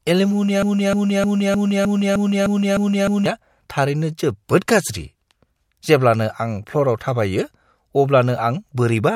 aluminium थारैनो जोबोद गाज्रि, जेब्लानो आं फ्ल'रआव थाबायो अब्लानो आं बोरैबा